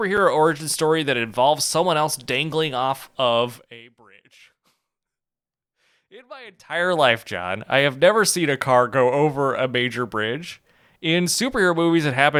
origin story that involves someone else dangling off of a bridge. in my entire life, John, I have never seen a car go over a major bridge. In superhero movies, it happens